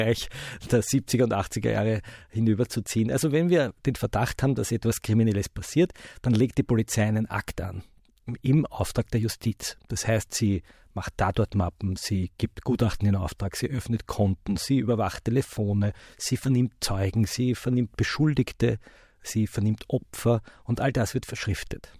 der 70er und 80er Jahre hinüberzuziehen. Also wenn wir den Verdacht haben, dass etwas Kriminelles passiert, dann legt die Polizei einen Akt an im Auftrag der Justiz. Das heißt, sie macht da dort Mappen, sie gibt Gutachten in Auftrag, sie öffnet Konten, sie überwacht Telefone, sie vernimmt Zeugen, sie vernimmt Beschuldigte, sie vernimmt Opfer und all das wird verschriftet.